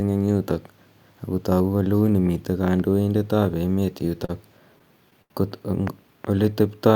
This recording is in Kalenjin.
eng yutok ago tagu kole u nemite kandoindetab emet yutok. Oleteptoi